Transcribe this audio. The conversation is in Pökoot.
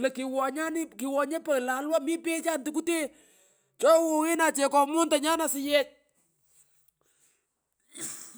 klo kiwonya pogh lalwa mi poghechan tute choghoghenan chekomontonyan asuyech uuh uhu uhu